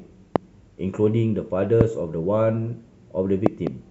including the fathers of the one of the victim